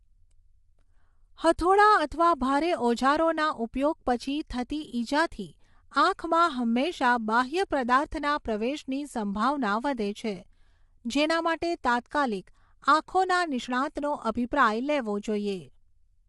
હથોડા અથવા ભારે ઓજારોના ઉપયોગ પછી થતી ઈજાથી આંખમાં હંમેશાંં બાહ્ય પદાર્થના પ્રવેશની સંભાવના વધે છે, જેના માટે તાત્કાલિક આંખોના નિષ્ણાંતનો અભિપ્રાય લેવો જોઈએ.